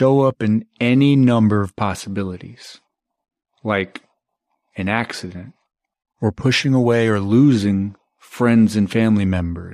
show up in any number of possibilities, like an accident, or pushing away or losing friends and family members,